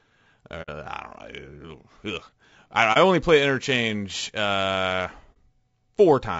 Uh, I don't know. I, I only play Interchange uh, four